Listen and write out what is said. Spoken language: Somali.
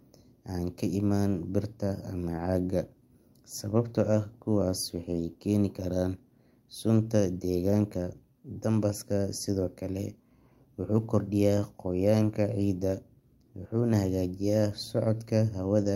aan ka imaan birta ama caagga, sababtoo ah kuwaas waxay keeni karaan sunta deegaanka. Dambaska sidoo kale wuxuu kordhiyaa qoyaanka ciidda wuxuuna hagaajiyaa socodka hawada